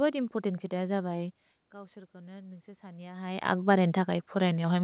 जिबुत् important कितज बै, गव्सुर् कोनो न्ëन्ग्से सनिय है, अग्बर् एन्त कज्त् फोरेन् योहै